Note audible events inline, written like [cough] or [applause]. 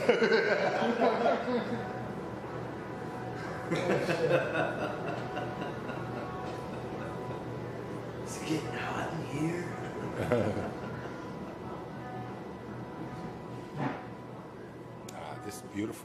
[laughs] it's getting hot in here. ah, this is beautiful,